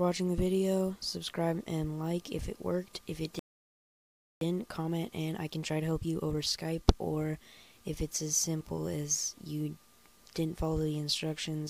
watching the video, subscribe and like if it worked, if it didn't, comment and I can try to help you over Skype or if it's as simple as you didn't follow the instructions